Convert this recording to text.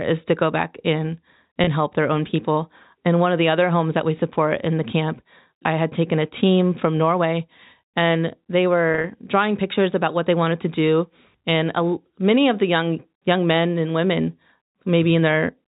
is to go back in and help their own people. And one of the other homes that we support in the camp, I had taken a team from Norway and they were drawing pictures about what they wanted to do and uh, many of the young young men and women, maybe in their